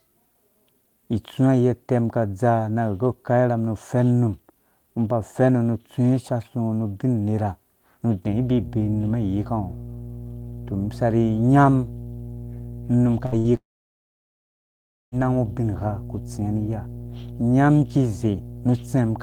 itsuwa yɛ utɛ mum ka dzaa na gor gɛ khau irham nu fɛnnyika mumum ba fɛn ngo nu tsauwe ishasha ngo nu ubin nerha nu dɛ̃ bibee unum ai yiku nga ngo tɔ mi sarhi nya mum unum ka yikamum nau bingha ku tsai ni iya nya kize nu utsɛ mum ka